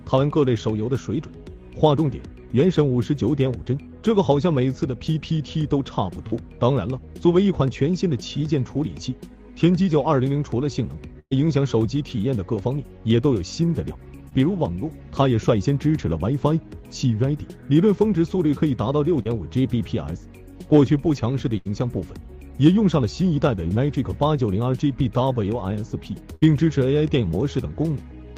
他玩各类手游的水准。划重点，《原神》五十九点五帧。这个好像每次的 PPT 都差不多。当然了，作为一款全新的旗舰处理器，天玑九二零零除了性能，在影响手机体验的各方面也都有新的料。比如网络，它也率先支持了 WiFi 七 ready，理论峰值速率可以达到六点五 Gbps。过去不强势的影像部分，也用上了新一代的 Magic 八九零 RGBWISP，并支持 AI 电影模式等功能。